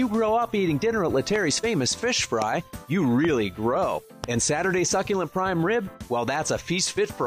you grow up eating dinner at Lettieri's famous fish fry, you really grow. And Saturday succulent prime rib, well, that's a feast fit for